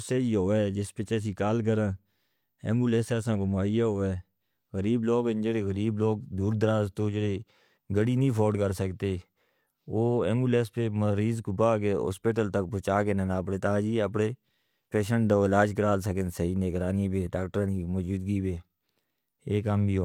ہی ہویا ہے جس پرچے سے کال کر رہے ہیں، ایمبولیس ہے اساں کو ماہی ہویا ہے، غریب لوگ ہیں جو غریب لوگ دور دراز توں گاڑی نہیں فوٹ کر سکتے، وہ ایمبولیس پر مریض کو بھاگے اسپتال تک بھچا گے نہ پتا جی اپنے پیشنٹ دا علاج کرال سکیں، صحیح نگرانی بھی ہے، ڈاکٹر نہیں موجودگی بھی ہے، یہ کام بھی